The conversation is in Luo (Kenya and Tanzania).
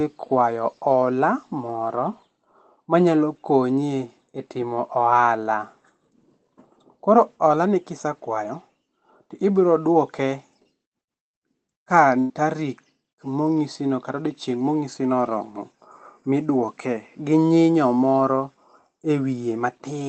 dhi kwayo ola moro ma nyalo konyi e timo ohala. Koro ola ni ki isekwayo, ibiro dwoko ka tarik mo ng'isino kata odiechieng' mo ong'isono oromo miduoke gi nyinyo moro e wiye matin